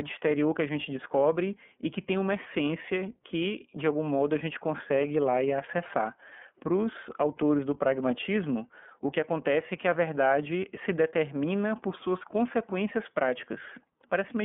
exterior que a gente descobre e que tem uma essência que de algum modo a gente consegue ir lá e acessar. Para os autores do pragmatismo, o que acontece é que a verdade se determina por suas consequências práticas. Parece meio